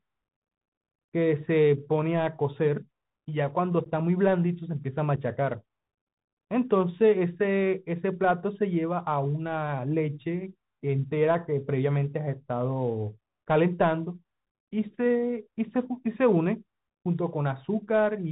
que se pone a cocer y ya cuando está muy blandito se empieza a machacar. Entonces ese, ese plato se lleva a una leche entera que previamente has estado calentando y se, y se, fu- y se une junto con azúcar